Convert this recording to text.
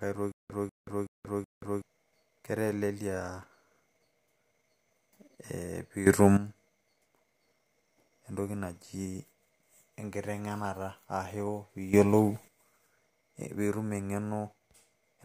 enkay toki ketelelia ee piitum entoki naji enkiteng'enata aashu piiyiolou piitum eng'eno